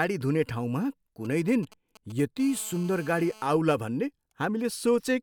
गाडी धुने ठाउँमा कुनै दिन यति सुन्दर गाडी आउला भन्ने हामीले सोचेकै